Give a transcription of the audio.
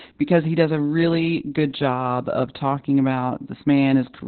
because he does a really good job of talking about this man, his